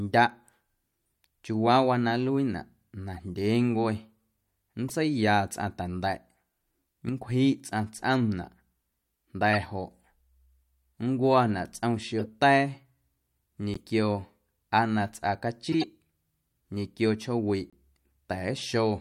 candyaꞌ chiuuwaa na nluiinaꞌ najndyeencwe nntseiya tsꞌaⁿ ta̱nda̱ꞌ, nncwjiꞌ tsꞌaⁿ tsꞌomnaꞌ jnda̱ joꞌ nncwo̱naꞌ tsꞌom xiota̱a̱ ñequio aa na tsꞌa cachiꞌ ñequio chjoowiꞌ ta̱a̱xo